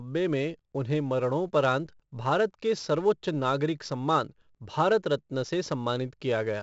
नब्बे में उन्हें मरणोपरांत भारत के सर्वोच्च नागरिक सम्मान भारत रत्न से सम्मानित किया गया।